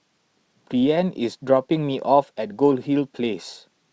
Breann is dropping me off at Goldhill Place